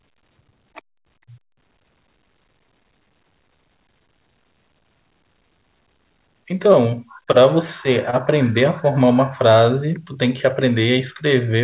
Então, para você aprender a formar uma frase, tu tem que aprender a escrever